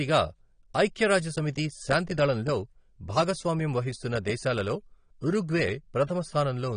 ఐఖ్యరాజ్య సమితి శాంతి దళంలో భాగస్వామ్యం వహిస్తున్న దేశాలలో ఉరుగ్వే ప్రధమస్థానంలో